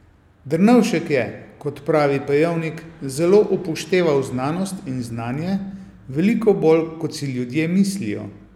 Drnovšek je, kot pravi Pejovnik, zelo upošteval znanost in znanje, veliko bolj, kot si ljudje mislijo.